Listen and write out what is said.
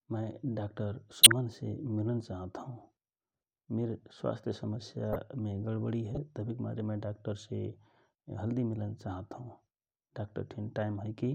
मय डक्टर सुमन से मिलन चाहत हौ । मिर स्वास्थ्य समस्या मे गडबडी हए तहिक मारे मय डाक्टर से हल्दी मिलन चाहत हौ । डाक्टर ठिन टाइम हए कि